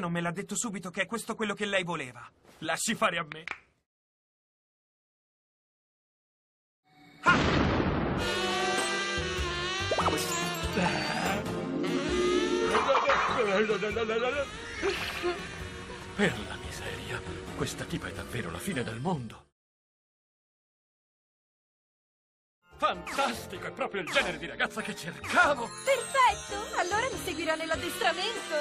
non me l'ha detto subito che è questo quello che lei voleva? Lasci fare a me. Per la miseria, questa tipa è davvero la fine del mondo. Fantastico, è proprio il genere di ragazza che cercavo! Perfetto! Allora mi seguirà nell'addestramento!